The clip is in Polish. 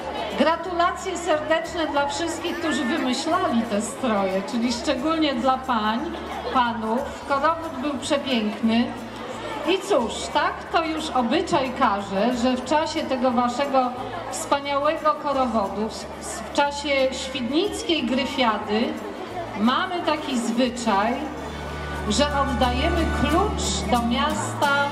Gratulacje serdeczne dla wszystkich, którzy wymyślali te stroje, czyli szczególnie dla pań, panów. Korowód był przepiękny. I cóż, tak to już obyczaj każe, że w czasie tego waszego wspaniałego korowodu, w czasie świdnickiej gryfiady, mamy taki zwyczaj, że oddajemy klucz do miasta